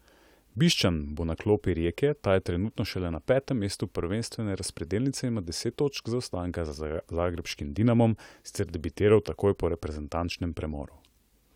Bišćan bo na klopi Rijeke, ta je trenutno šele na petem mestu prvenstvene razpredelnice in ima deset točk zaostanka za zagrebškim Dinamom, sicer debitiral takoj po reprezentančnem premoru.